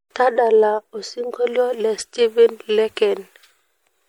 tadala osiongolio le stephen leken